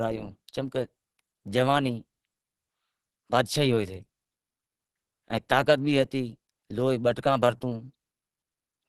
کھورایو، چم کہ جوانی بادشاہی ہوئے تی ان طاقت بھی ہتی، کوئی